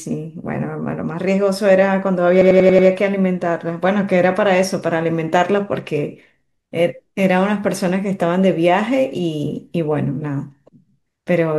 sí. Bueno, ma- lo más riesgoso era cuando había que alimentarlas. Bueno, que era para eso, para alimentarlas, porque er- eran unas personas que estaban de viaje y, y bueno, nada. Pero